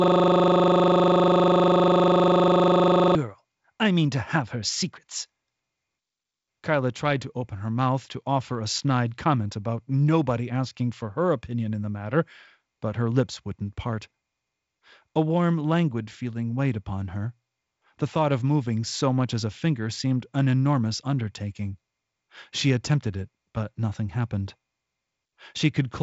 Collecting girl. I mean to have her secrets. Kyla tried to open her mouth to offer a snide comment about nobody asking for her opinion in the matter, but her lips wouldn't part. A warm, languid feeling weighed upon her. The thought of moving so much as a finger seemed an enormous undertaking. She attempted it, but nothing happened. She could